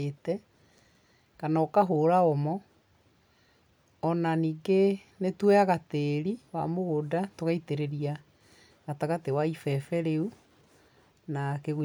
kana ũkahũra OMO, ona ningĩ nĩ tuoyaga tĩri wa mũgũnda, tũgaitĩrĩria gatagatĩ wa ibebe rĩu na kĩgunyũ